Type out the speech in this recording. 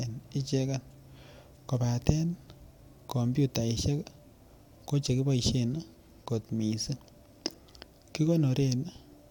en icheken kobaten komputaishek ko chekiboishen kot missing kikonoren